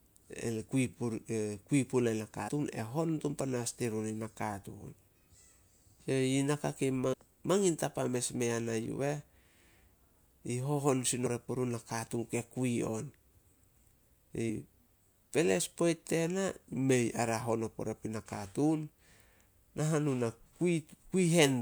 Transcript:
e kui punai nakatuun. E hon tun panas dirun i nakatuun. Ok, yi naka kei ma- mangin tapa mes mea na yu eh, i hohon sin pore purun i nakatuun ke kui on. I peles poit tena, i mei a ra hon o pore pui nakatuun. Nahanu na kui- kui hen